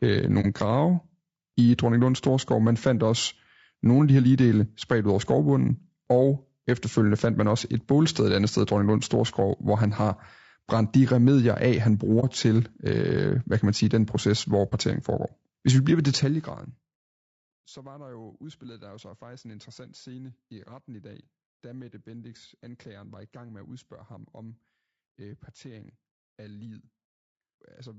øh, nogle grave, i Lunds Storskov. Man fandt også nogle af de her ligedele spredt ud over skovbunden, og efterfølgende fandt man også et bålsted et andet sted i Lunds Storskov, hvor han har brændt de remedier af, han bruger til, øh, hvad kan man sige, den proces, hvor partering foregår. Hvis vi bliver ved detaljegraden, så var der jo, udspillet der jo så faktisk en interessant scene i retten i dag, da Mette Bendix, anklageren, var i gang med at udspørge ham om øh, partering af lid. Altså,